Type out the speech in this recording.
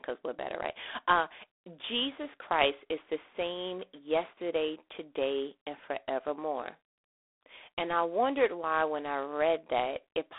because we're better, right? Uh, Jesus Christ is the same yesterday, today, and forevermore. And I wondered why when I read that, it